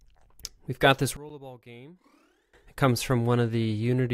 We've got this rollerball game. It comes from one of the Unity